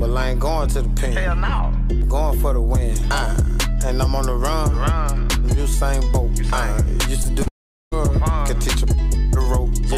Well, I ain't going to the pen. Hell no. Going for the win. Uh, and I'm on the run. Run. You same boat. You same for fun. Can teach a the rope.